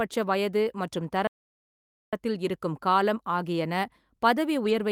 வயது மற்றும் தரத்தில் இருக்கும் காலம் ஆகியன பதவி உயர்வை